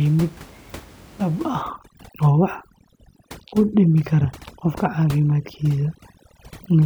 mid dhabta ah oo wax u dhimi kara qofka caafimaadkiisa,